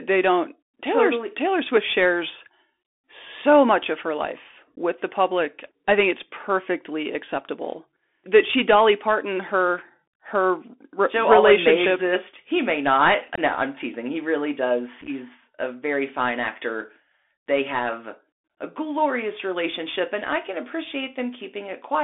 they don't Taylor totally. Taylor Swift shares so much of her life with the public. I think it's perfectly acceptable that she Dolly Parton her her re- Joe relationship may exist. He may not. No, I'm teasing. He really does. He's a very fine actor. They have a glorious relationship, and I can appreciate them keeping it quiet